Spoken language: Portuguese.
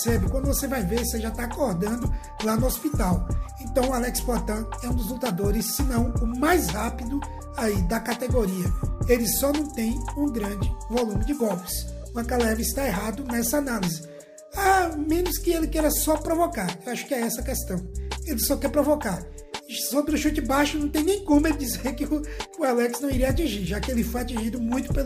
Quando você vai ver, você já está acordando lá no hospital. Então, o Alex Poitin é um dos lutadores, se não o mais rápido aí da categoria. Ele só não tem um grande volume de golpes. O Ankalaev está errado nessa análise. A menos que ele queira só provocar. Eu acho que é essa a questão. Ele só quer provocar. Sobre o chute baixo, não tem nem como ele dizer que o, Alex não iria atingir, já que ele foi atingido muito pelo